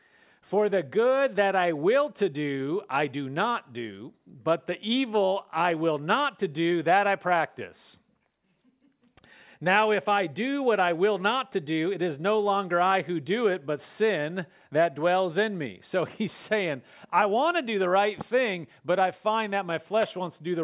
For the good that I will to do, I do not do, but the evil I will not to do, that I practice. Now, if I do what I will not to do, it is no longer I who do it, but sin that dwells in me. So he's saying, I want to do the right thing, but I find that my flesh wants to do the